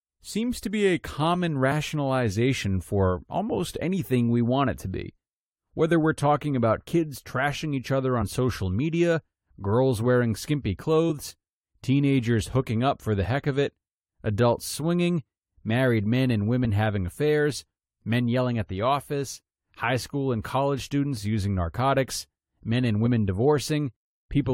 seems to be a common rationalization for almost anything we want it to be. Whether we're talking about kids trashing each other on social media, girls wearing skimpy clothes, teenagers hooking up for the heck of it, adults swinging, married men and women having affairs, men yelling at the office, high school and college students using narcotics, men and women divorcing, people